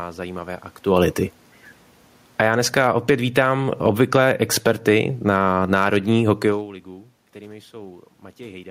zajímavé aktuality. A já dneska opět vítám obvykle experty na Národní hokejovou ligu, kterými jsou Matěj